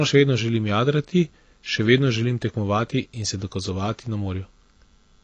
še vedno želim jadrati, še vedno želim tekmovati in se dokazovati na morju.